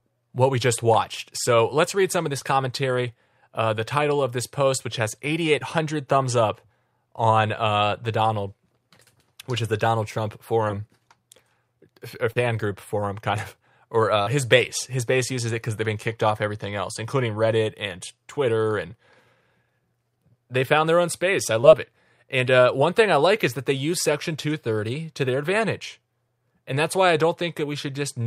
what we just watched. So let's read some of this commentary. Uh, the title of this post, which has 8,800 thumbs up on uh, the Donald, which is the Donald Trump forum a fan group forum, kind of, or uh, his base. His base uses it because they've been kicked off everything else, including Reddit and Twitter, and they found their own space. I love it. And uh, one thing I like is that they use Section 230 to their advantage. And that's why I don't think that we should just